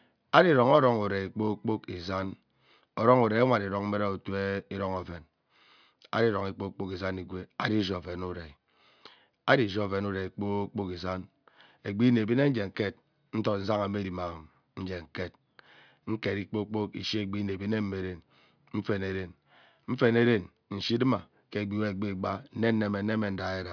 Ari iroin orong urei kpoor kpok izam orong urei ari irong me ke otu ironghe oven ari irongh kpoor kpok izani egwee ari ishi oven urei ari ishi oven urei kpoor kpok izan egwee egbe we ivevi ume ugee ket udot uzagha me erime aghaam ngee kep ukeri kpoor kpok izan ishe egbi we ienevi nne mmeren mm feneren ufeneren ushiriruwa ke egbe we egbe ighaa mme nemeneme ndairei